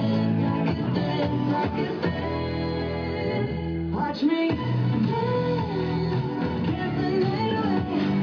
me